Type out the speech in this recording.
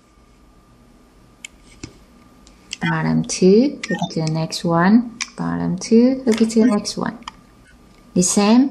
Bottom two, hook it to the next one. Bottom two, hook it to the next one. The same,